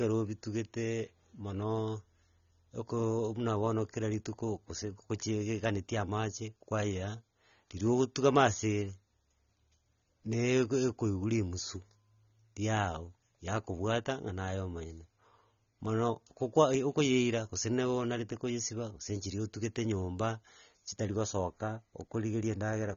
Ekero obitugete mon, okoo buna bono. kera rituko. Gosee ne eganetie amache. kwayea. riria ogotugama asere. Ne. e koigwa rimusu. riao. Yakobwata buna nganaye omoyene. Mono gokonyeira. gose nonarete koyesiba. gose chiria otugete nyomba. chitari gosoka. okorigeria endagera.